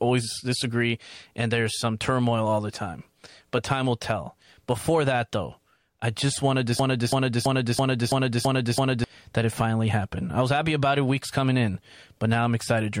always disagree and there's some turmoil all the time. But time will tell. Before that, though, I just want to discuss that it finally happened. I was happy about it weeks coming in, but now I'm excited,